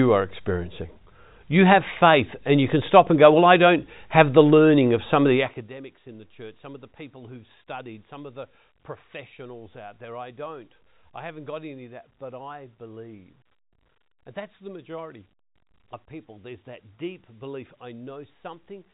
you are experiencing. You have faith, and you can stop and go, Well, I don't have the learning of some of the academics in the church, some of the people who've studied, some of the professionals out there. I don't. I haven't got any of that, but I believe. And that's the majority of people. There's that deep belief I know something